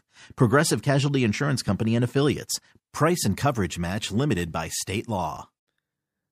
Progressive Casualty Insurance Company and Affiliates. Price and coverage match limited by state law.